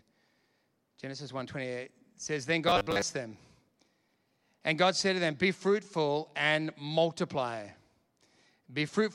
Genesis 1 28 says, Then God blessed them. And God said to them, Be fruitful and multiply. Be fruitful